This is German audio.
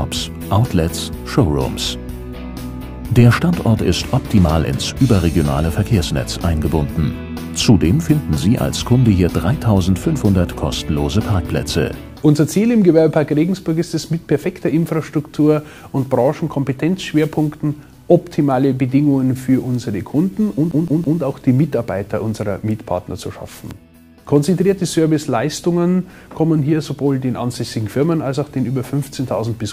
Shops, Outlets, Showrooms. Der Standort ist optimal ins überregionale Verkehrsnetz eingebunden. Zudem finden Sie als Kunde hier 3500 kostenlose Parkplätze. Unser Ziel im Gewerbepark Regensburg ist es, mit perfekter Infrastruktur und Branchenkompetenzschwerpunkten optimale Bedingungen für unsere Kunden und auch die Mitarbeiter unserer Mietpartner zu schaffen. Konzentrierte Serviceleistungen kommen hier sowohl den ansässigen Firmen als auch den über 15.000